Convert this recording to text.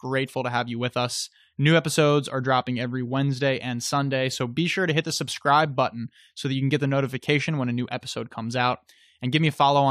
Grateful to have you with us. New episodes are dropping every Wednesday and Sunday, so be sure to hit the subscribe button so that you can get the notification when a new episode comes out. And give me a follow on